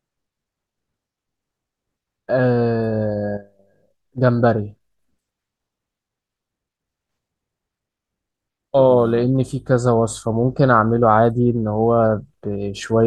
آه، جمبري اه لان في كذا وصفه ممكن اعمله عادي ان هو بشويه